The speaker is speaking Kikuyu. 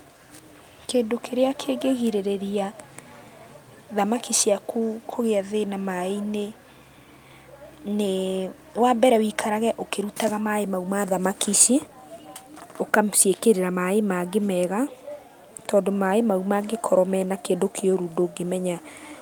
Kĩndũ kĩrĩa kĩngĩgirĩrĩria thamaki ciaku kũgĩa thĩna maĩ-inĩ nĩĩ, wambere wĩikarage ũkĩrutaga maĩ mau ma thamaki ici, ũkaciĩkĩrĩra maĩ mangĩ mega, tondũ maĩ mau mangĩkorwo mena kĩndũ kĩũru ndũngĩmenya